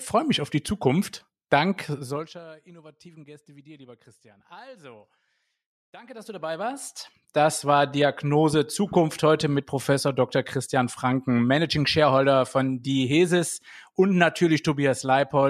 freue mich auf die Zukunft. Dank solcher innovativen Gäste wie dir, lieber Christian. Also, danke, dass du dabei warst. Das war Diagnose Zukunft heute mit Professor Dr. Christian Franken, Managing Shareholder von Die Heses und natürlich Tobias Leipold